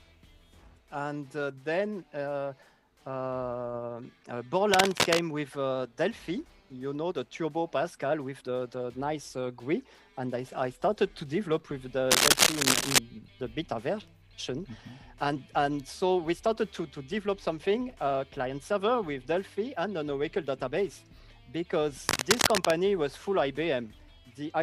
and uh, then uh, uh, uh Borland came with uh, Delphi. You know the Turbo Pascal with the, the nice GUI, and I, I started to develop with the Delphi in, in the beta version action. Mm-hmm. And, and so we started to, to develop something, uh, client server with Delphi and an Oracle database, because this company was full IBM. The